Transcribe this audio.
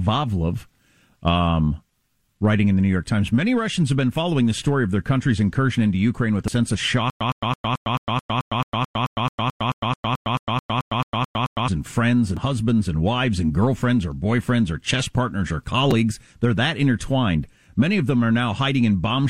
Kovavlov, um, writing in the New York Times. Many Russians have been following the story of their country's incursion into Ukraine with sense of shock and friends and husbands and wives and girlfriends or boyfriends or chess partners or colleagues. They're that intertwined. Many of them are now hiding in bomb